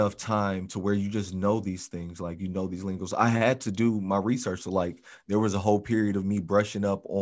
enough time to where you just know these things, like, you know, these lingos. I had to do my research. So, like, there was a whole period of me brushing up